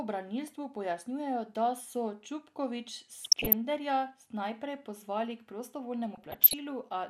pravobranilstvu pojasnjujejo, da so Čupkovič Skenderja naprej pozvali k prostovoljnemu plačilu, a